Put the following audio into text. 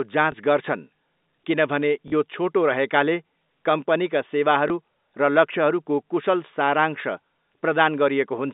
जाँच गर्छन् किनभने यो छोटो रहेकाले कम्पनीका सेवाहरू र लक्ष्यहरूको कुशल सारांश प्रदान गरिएको